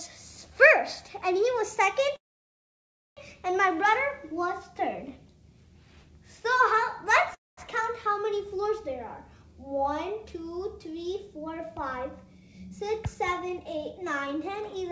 was first, and he was second, and my brother was third. So how, let's count how many floors there are. One, two, three, four, five, six, seven, eight, nine, ten,